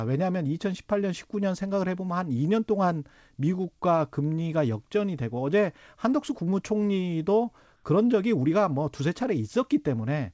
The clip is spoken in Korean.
왜냐하면 2018년, 19년 생각을 해보면 한 2년 동안 미국과 금리가 역전이 되고 어제 한덕수 국무총리도 그런 적이 우리가 뭐 두세 차례 있었기 때문에